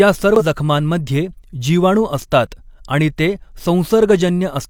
या सर्व जखमांमध्ये जीवाणू असतात आणि ते संसर्गजन्य